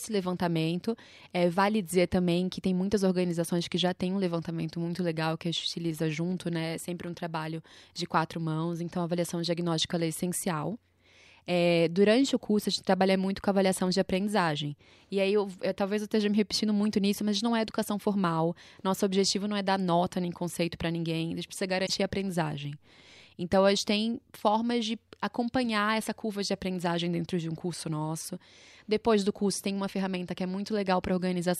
esse levantamento. É, vale dizer também que tem muitas organizações que já têm um levantamento muito legal que a gente utiliza junto, né? É sempre um trabalho de quatro mãos. Então, a avaliação diagnóstica é essencial. É, durante o curso, a gente trabalha muito com avaliação de aprendizagem. E aí, eu, eu, talvez eu esteja me repetindo muito nisso, mas não é educação formal. Nosso objetivo não é dar nota nem conceito para ninguém. A gente precisa garantir a aprendizagem. Então, a gente tem formas de acompanhar essa curva de aprendizagem dentro de um curso nosso. Depois do curso, tem uma ferramenta que é muito legal para organização,